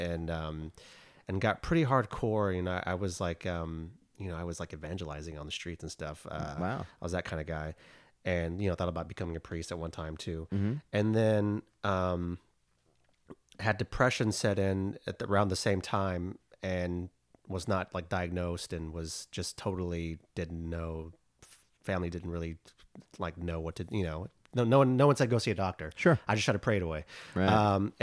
and um, and got pretty hardcore. You know, I, was like um, you know, I was like evangelizing on the streets and stuff. Uh, wow, I was that kind of guy, and you know, thought about becoming a priest at one time too, mm-hmm. and then um, had depression set in at the, around the same time, and was not like diagnosed, and was just totally didn't know family didn't really like know what to you know no no one no one said go see a doctor. Sure, I just tried to pray it away, right. um,